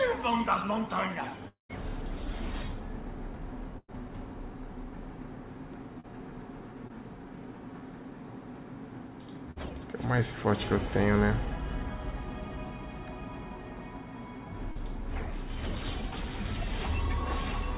das montanhas. Esse que é o mais forte que eu tenho, né?